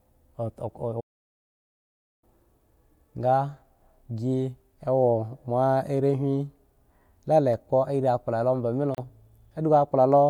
g gi mo rehmi la ye kpo on akpla mi lo ado akpla